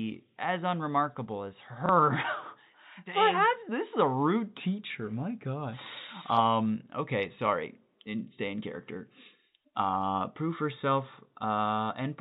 be as unremarkable as her. Perhaps this is a rude teacher. My God. Um, okay, sorry. In, stay in character. Uh, prove herself, uh, and